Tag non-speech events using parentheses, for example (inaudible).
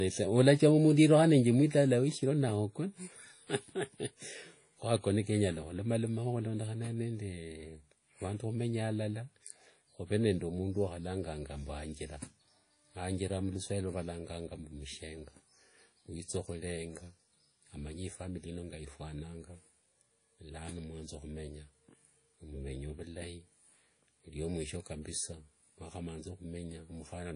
night runner walachama mundu yerukhane mtalaa mwo nawe okona (laughs) kho ako nikenyala khulomalomakho khulondekhana nende (hesitation) vandu khumenya alala, khuve nende mundu wakhwalanganga wanjira, anjira muluswakhiri valanganga mbu mushenga, withokhulenga, amanye ifamily ino ngaifwananga khulano mwanze khumenya. Vumenya vulai. Liomwisho kabisa mwakhavantha khumenya.